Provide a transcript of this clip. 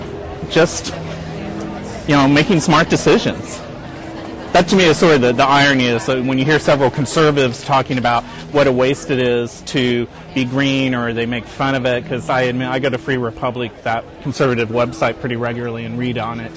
just, you know, making smart decisions that to me is sort of the, the irony is that when you hear several conservatives talking about what a waste it is to be green or they make fun of it, because I admit I go to Free Republic, that conservative website, pretty regularly and read on it.